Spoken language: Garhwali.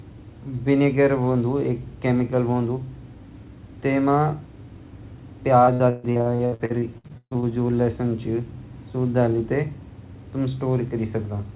हमरु मतलब क्वे केमिकल ची वेमा भी हम डुबे ते रख सकन।